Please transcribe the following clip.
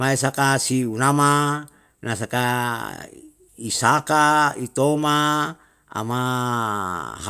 mae saka si unama na saka isaka, itoma, ama